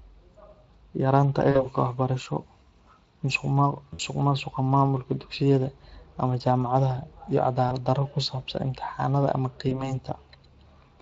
yaraanta agabka waxbarasho, musuqmaasuqa maamulka dugsiyada ama jaamacadaha, iyo cadaalad darro ku saabsan imtixaanada ama qiimeynta.